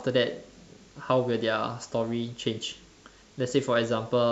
after that how will their story change let's say for example